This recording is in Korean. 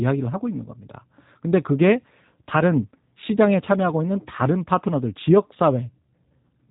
이야기를 하고 있는 겁니다. 근데 그게 다른 시장에 참여하고 있는 다른 파트너들, 지역사회.